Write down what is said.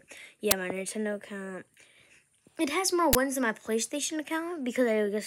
Yeah, my Nintendo account. It has more wins than my PlayStation account because I guess